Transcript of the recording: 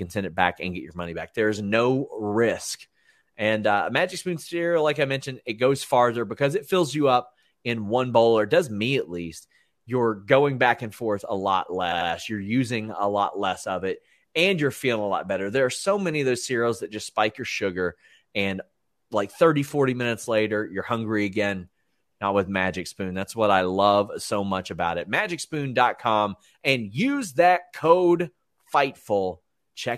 can send it back and get your money back. There's no risk. And uh, Magic Spoon cereal, like I mentioned, it goes farther because it fills you up in one bowl, or does me at least. You're going back and forth a lot less. You're using a lot less of it, and you're feeling a lot better. There are so many of those cereals that just spike your sugar, and like 30, 40 minutes later, you're hungry again not with Magic Spoon. That's what I love so much about it. MagicSpoon.com and use that code FIGHTFUL. Check